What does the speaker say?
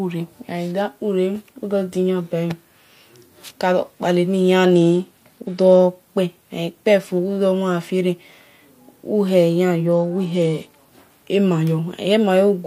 aghai dakure ado diyan bae aku kpale ni yan ni udor kpe wel ghai kpefo wel do mue fie ren uhe yan yor